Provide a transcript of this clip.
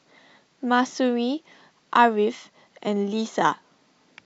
Mahsuri Ariff and Lisa